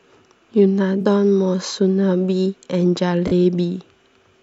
Unadon Monsunabe and Jalebi